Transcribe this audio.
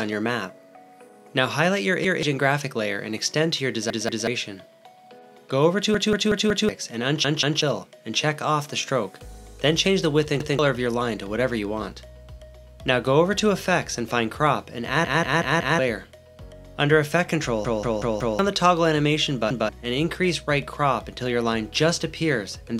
on your map. Now highlight your image and graphic layer and extend to your desired duration. Go over to Essential Graphics and uncheck the fill and check off the stroke, then change the width and color of your line to whatever you want. Now go over to Effects and find Crop and add it to your graphic layer. Under Effect Controls, Click on the toggle animation button and increase right crop until your line just appears and